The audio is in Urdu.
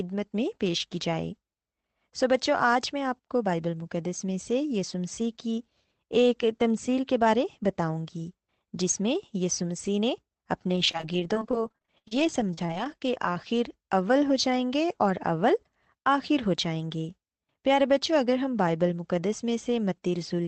خدمت میں پیش کی جائے سو بچوں آج میں آپ کو بائبل مقدس میں سے یسمسی کی ایک تمصیل کے بارے بتاؤں گی جس میں یسمسی نے اپنے شاگردوں کو یہ سمجھایا کہ آخر اول ہو جائیں گے اور اول آخر ہو جائیں گے پیارے بچوں اگر ہم بائبل مقدس میں سے متی رسول